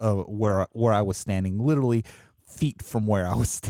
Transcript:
uh, where where I was standing, literally feet from where I was